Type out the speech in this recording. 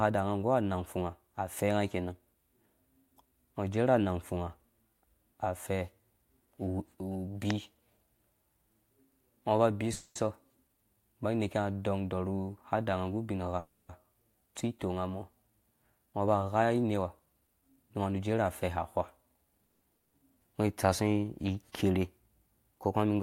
hada nga nggu anang fum ha afɛ nga keno ngɔ jerh anang fumha afɛ bii ngɔ ba bsɔ banyin neke nga dɔng ɔrhu hada nga nggu binha tsu konga mɔ ngɔ ba gha ineu ha ngɔ jerh afɛ ha wha ngɔ itsasu ngɔ kerhe ko kuma mi